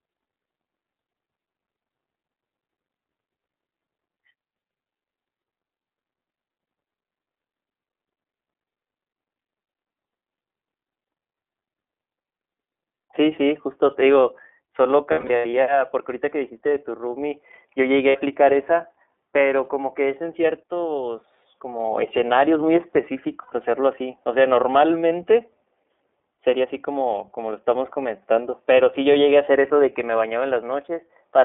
Sí, sí, justo te digo, solo cambiaría, porque ahorita que dijiste de tu roomie, yo llegué aplicar esa, pero como que es en ciertos como escenarios muy específicos hacerlo así. O sea, normalmente Sería así como, como lo estamos comentando. Pero sí yo llegué a hacer eso de que me bañaba en las noches para